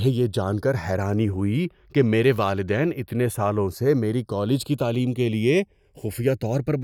یہ جان کر حیرانی ہوئی کہ میرے والدین اتنے سالوں سے میری کالج کی تعلیم کے لیے خفیہ طور پر